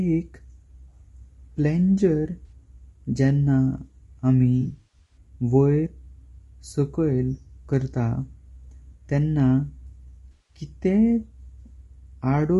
एक प्लांजर जेना आमी वायार सकायल करता। तेन्न कित्तें आदों